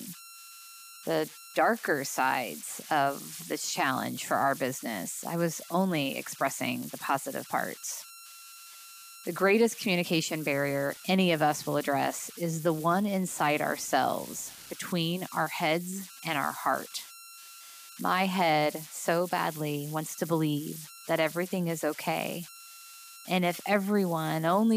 The darker sides of the challenge for our business. I was only expressing the positive parts. The greatest communication barrier any of us will address is the one inside ourselves, between our heads and our heart. My head so badly wants to believe that everything is okay. And if everyone only